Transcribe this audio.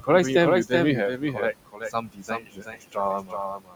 you when you collect stamps you definitely have collect some designs as a extra one mah